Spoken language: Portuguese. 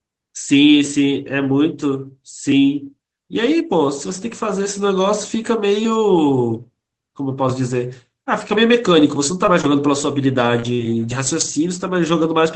Sim, sim, é muito, sim. E aí, pô, se você tem que fazer esse negócio, fica meio, como eu posso dizer? Ah, fica meio mecânico. Você não tá mais jogando pela sua habilidade de raciocínio, você tá mais jogando mais